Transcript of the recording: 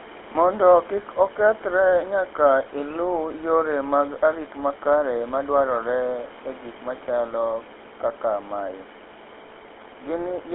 Mondo kik okethre nyaka ilu yore mag arit makare madwarore e gik machalo kaka mae. Gin